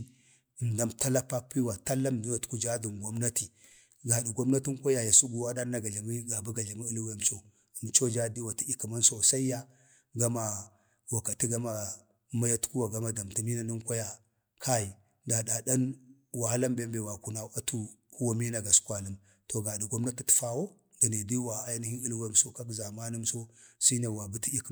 əmdan tala pakpiwa tala əmdootku, jaa dən gomnati, gadə gomnatəm kwaya ya səgu adan na gaba gaba ga jlama əlwemso wakata gama sosaiyya gama mayat kuwa gama damta məna nanuwam kwaya, kai, da dan was ii wahalan bem be waunaw atu huwa məna gaskwaləm, to gada gomnati əffawo, da nee diwa ainəfək əlwemso kag zamanəmso shine wa bə tədya